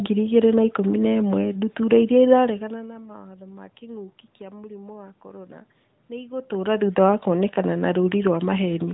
ngiri igĩrĩ na ikũmi na ĩmwe Ndutura irĩa 'ĩraregana na mawatho ma kĩngũki kia mũrimũ wa CORONA nĩ ĩgũtũra thutha wa kuonekana na rũũri rwa maheeni.